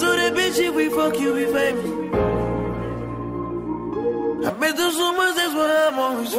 told that bitch if we fuck you, we famous I made them so much, that's why I'm always